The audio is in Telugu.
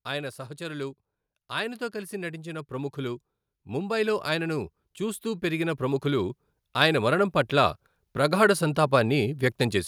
ఆయన సహచరులు, ఆయనతో కలిసి నటించిన ప్రముఖులు, ముంబైలో ఆయనను చూస్తూ పెరిగిన ప్రముఖులు ఆయన మరణం పట్ల ప్రగాఢ సంతాపాన్ని వ్యక్తం చేశారు.